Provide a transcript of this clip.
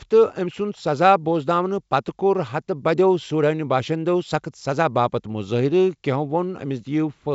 ہفتہٕ أمۍ سُنٛد سزا بۄزناونہٕ پتہٕ کوٚر ہَتہٕ بٔدۍ سوڈٲنی باشندَو سخٕت سزا باپتھ مُظٲہرٕ، کینٛہَو ووٚن أمِس دِیِو